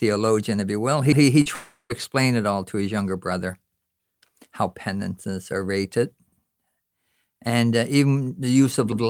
theologian, if you will, he, he tries explain it all to his younger brother, how penances are rated, and uh, even the use of